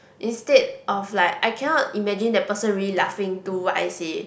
instead of like I cannot imagine the person really laughing to what I said